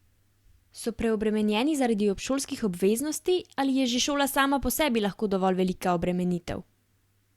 So preobremenjeni zaradi obšolskih obveznosti ali je že šola sama po sebi lahko dovolj velika obremenitev?